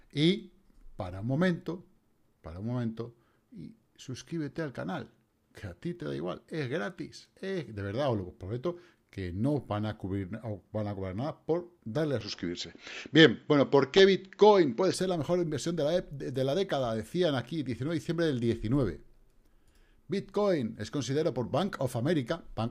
y para un momento, para un momento, y suscríbete al canal, que a ti te da igual, es gratis, es de verdad, os lo prometo que no van a, cubrir, van a cobrar nada por darle a suscribirse. Bien, bueno, ¿por qué Bitcoin puede ser la mejor inversión de la, de la década? Decían aquí, 19 de diciembre del 19. Bitcoin es considerado por Bank of America, Bank